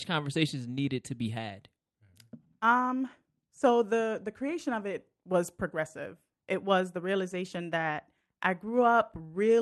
conversations needed to be had? Um, so the the creation of it was progressive. It was the realization that I grew up really